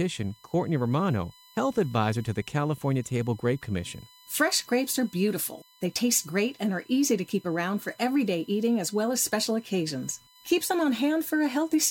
Courtney Romano, health advisor to the California Table Grape Commission. Fresh grapes are beautiful. They taste great and are easy to keep around for everyday eating as well as special occasions keeps them on hand for a healthy